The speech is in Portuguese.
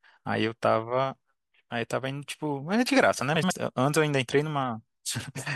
Aí eu tava, aí tava indo, tipo, mas é de graça, né? Mas eh, antes eu ainda entrei numa,